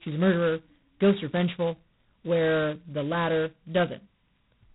She's a murderer. Ghosts are vengeful, where the latter doesn't.